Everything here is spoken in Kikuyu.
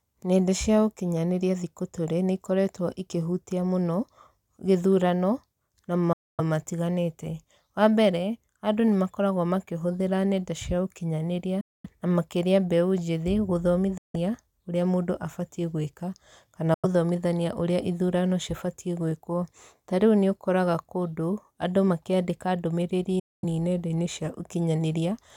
Nenda cia ũkinyanĩria thikũ tũrĩ nĩ ikoretwo ikĩhutia mũno, gĩthurano na matiganĩte. Wa mbere, andũ nĩ makoragwo makĩhũthĩra nenda cia ũkinyanĩria, na makĩria mbeũ njĩthĩ, gũthomithania ũrĩa mũndũ abatiĩ gwĩka, kana gũthomithania ũrĩa ithurano cibatiĩ gwĩkwo. Ta rĩu nĩ ũkoraga kũndũ, andũ makĩandĩka ndũmĩrĩri nini nenda-inĩ cia ũkinyanĩria,